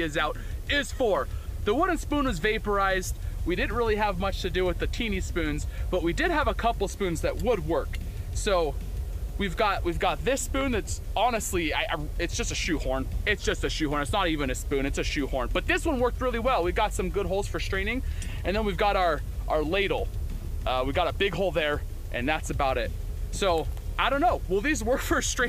out is for. The wooden spoon was vaporized. We didn't really have much to do with the teeny spoons, but we did have a couple spoons that would work. So we've got we've got this spoon that's honestly I, I, it's just a shoehorn it's just a shoehorn it's not even a spoon it's a shoehorn but this one worked really well we got some good holes for straining and then we've got our our ladle uh, we got a big hole there and that's about it. So I don't know, will these work for straining